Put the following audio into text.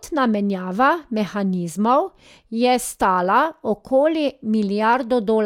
menjava mehanizmov je stala okoli milijardo